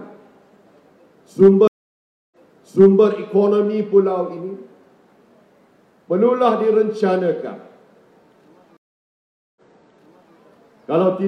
sumber ekonomi pulau ini perlulah direncanakan. Kalau